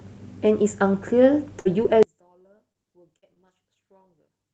and it's unclear the U S dollar will get much stronger